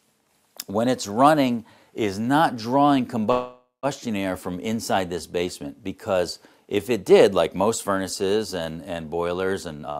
when it's running is not drawing combustion air from inside this basement because if it did, like most furnaces and, and boilers and uh,